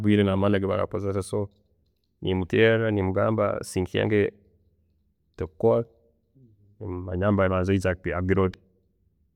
habwiire na’amanda agu baraakusasuza, nimuteerra nimugamba ansindikire ebikora, nimugamba abanze ayije agirole.